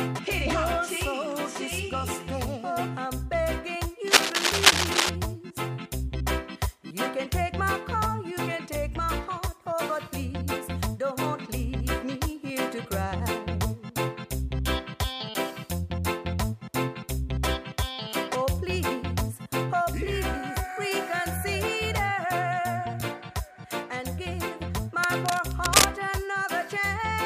harder